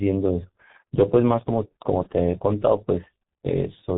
haciendo eso. Yo pues más como, como te he contado, pues eh, soy